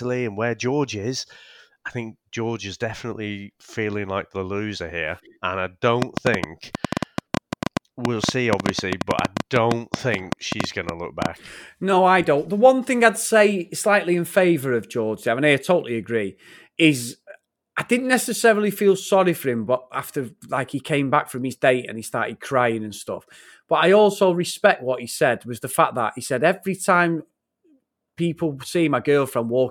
and where George is, I think George is definitely feeling like the loser here, and I don't think we'll see, obviously, but I don't think she's going to look back. No, I don't. The one thing I'd say slightly in favour of George Devon, I totally agree, is I didn't necessarily feel sorry for him, but after like he came back from his date and he started crying and stuff. But I also respect what he said was the fact that he said every time people see my girlfriend walk